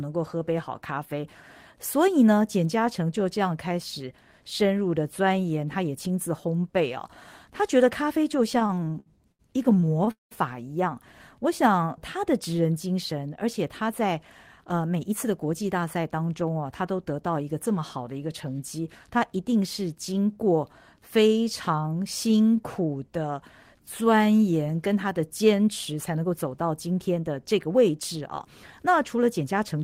能够喝杯好咖啡，所以呢，简嘉诚就这样开始深入的钻研，他也亲自烘焙哦。他觉得咖啡就像一个魔法一样。我想他的职人精神，而且他在。呃，每一次的国际大赛当中哦，他都得到一个这么好的一个成绩，他一定是经过非常辛苦的钻研跟他的坚持，才能够走到今天的这个位置啊。那除了简嘉诚